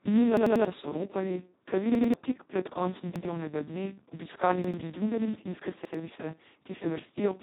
Minula leta so roparji, praviloma tik pred koncem delovnega dne, obiskali tudi druge bencinske servise, ki se vrstijo ob